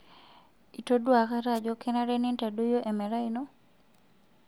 Itodua akata ajo kenare nintadoyio emerai ino?